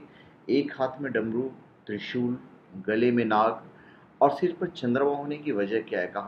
एक हाथ में डमरू त्रिशूल गले में नाग और सिर पर चंद्रमा होने की वजह क्या है